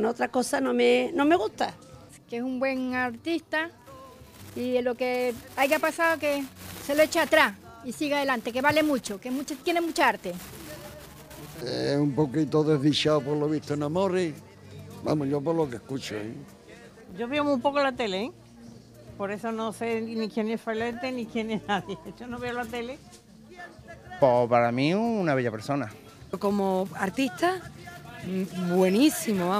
en otra cosa no me, no me gusta. Que es un buen artista y lo que ha pasado que se lo eche atrás y siga adelante, que vale mucho, que tiene mucha arte. Eh, un poquito desdichado por lo visto en Amorri. Vamos, yo por lo que escucho. ¿eh? Yo veo un poco la tele, ¿eh? por eso no sé ni quién es Felente ni quién es nadie. Yo no veo la tele. Pues para mí una bella persona. Como artista, mm, buenísimo,